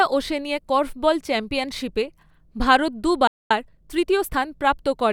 Oceania korfball চ্যাম্পিয়নশিপে ভারত দুবার তৃতীয় স্থান প্রাপ্ত করে।